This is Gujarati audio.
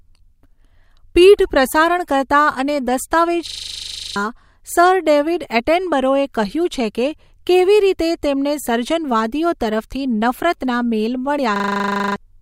પીઢ પ્રસારણકર્તા અને દસ્તાવેજી સર ડેવિડ એટનબરોએ કહ્યું છે કે કેવી રીતે તેમને સર્જનવાદીઓ તરફથી નફરતના મેલ મળ્યા